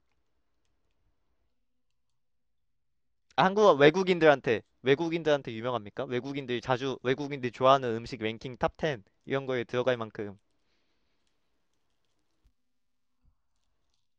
아, 한국 외국인들한테 외국인들한테 유명합니까? 외국인들이 자주 외국인들이 좋아하는 음식 랭킹 탑 10 이런 거에 들어갈 만큼.